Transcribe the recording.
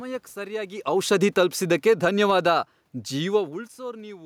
ಸಮಯಕ್ ಸರ್ಯಾಗಿ ಔಷಧಿ ತಲುಪ್ಸಿದ್ದಕ್ಕೆ ಧನ್ಯವಾದ. ಜೀವ ಉಳ್ಸೋರ್ ನೀವು.